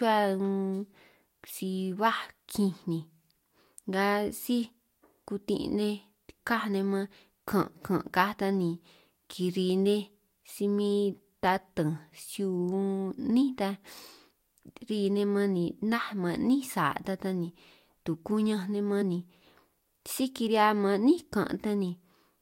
chuhua si baj kinj ni nga síj kutin' nej ka nej man kan' kan' ka ta ni kiri nej si min tatanj siu 'nín ta, ri nej man ni naj man 'nín sa' ta ta ni tukuñanj nej man ni, síj kirihia man ni kan' tan ni